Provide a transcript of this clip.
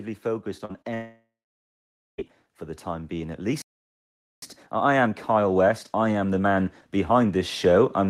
focused on UK for the time being at least. Uh, I am Kyle West. I am the man behind this show. I'm